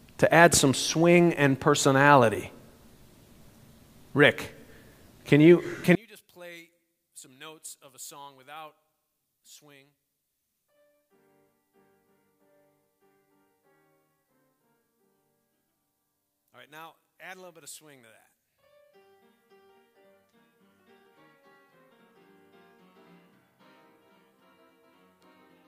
to add some swing and personality. Rick, can you, can you just play some notes of a song without swing? All right, now add a little bit of swing to that.